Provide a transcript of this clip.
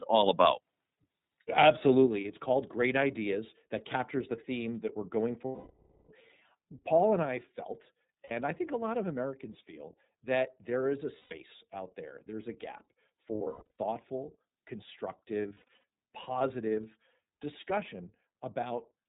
all about. Absolutely. It's called Great Ideas that captures the theme that we're going for Paul and I felt, and I think a lot of Americans feel, that there is a space out there, there's a gap for thoughtful, constructive, positive discussion about